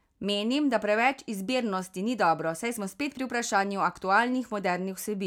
Menim, da preveč izbirnosti ni dobro, saj smo spet pri vprašanju aktualnih modernih vsebin.